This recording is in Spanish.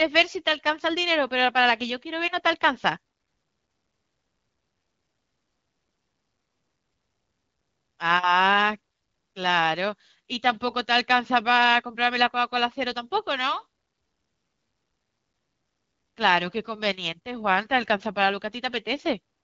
ver si te alcanza el dinero, pero para la que yo quiero ver no te alcanza. Ah, claro. Y tampoco te alcanza para comprarme la Coca-Cola cero tampoco, ¿no? Claro, qué conveniente, Juan, te alcanza para lo que a ti te apetece.